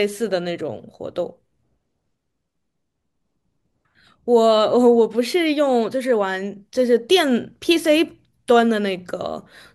似的那种活动。我我我不是用，就是玩就是电 PC 端的那个